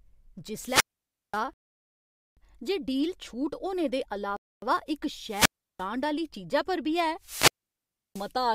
जिसलै जे डील छूट होने दे अलावा इक ब्रांड आह्‌ली चीजा पर बी है मता